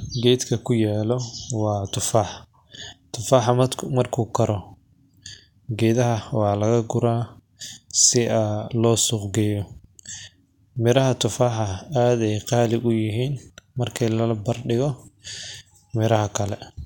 geedka ku yaalo waa tufaaxa tufaaxa marki karo geedka waa lagaa guraa si loo suuq geeyo miraha tufaaxa aad ayeey qaali uyihiin.